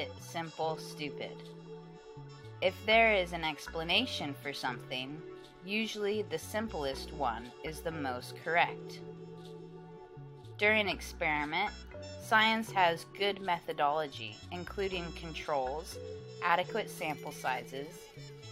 simple, stupid. If there is an explanation for something, usually the simplest one is the most correct. During experiment, science has good methodology, including controls, adequate sample sizes,